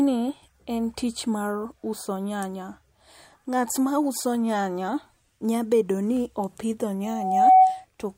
en tich mar uso nyanya. Ng'at ma uso nyanya nyabedo ni opidho nyanya to